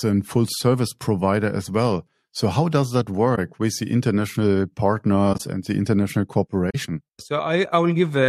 a full service provider as well. So, how does that work with the international partners and the international cooperation? So, I, I will give